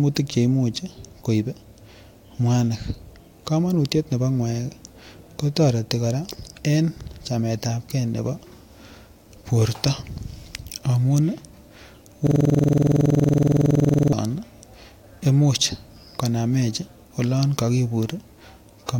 koimutik che imuch koip mwanik kamanutiet nebo ng'waek kotoreti kora eng chamet ap kee nebo borto amun chon imuch konamech olon kakibur